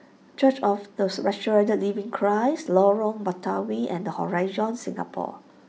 Church of the Resurrected Living Christ Lorong Batawi and Horizon Singapore